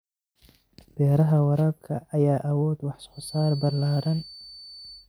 Beeraha waraabka ayaa awood wax soo saar ballaaran.